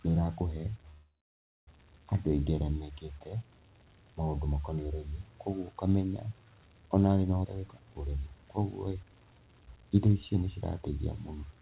nĩ ĩrakũhe andũ aingĩ arĩa mekĩte maũndũ makoniĩ ũrĩmi, kũoguo ũkamenya onawe no ũhote gwĩka atĩa? ũrĩmi, ũoguo-ĩ, indo icio nĩ cirandeithia.